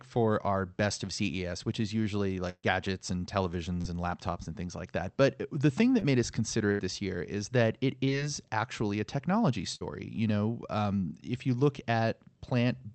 for our best of CES, which is usually like gadgets and televisions and laptops and things like that. But the thing that made us consider it this year is that it is actually a technology story. You know, um, if you look at plant